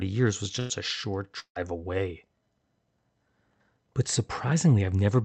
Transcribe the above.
years was just a short drive away. But surprisingly, I've never